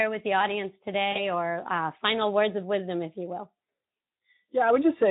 with the audience today or uh, final words of wisdom, if you will? Yeah, I would just say,